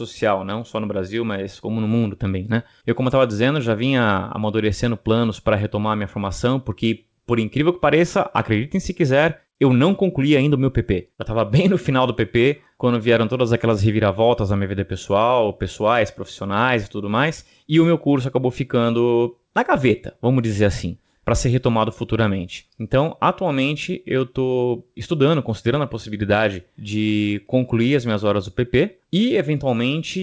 social, não só no Brasil, mas como no mundo também, né? Eu, como eu estava dizendo, já vinha amadurecendo planos para retomar a minha formação, porque, por incrível que pareça, acreditem se quiser, eu não concluí ainda o meu PP. Eu estava bem no final do PP, quando vieram todas aquelas reviravoltas na minha vida pessoal, pessoais, profissionais e tudo mais, e o meu curso acabou ficando na gaveta, vamos dizer assim para ser retomado futuramente. Então, atualmente eu estou estudando, considerando a possibilidade de concluir as minhas horas do PP e eventualmente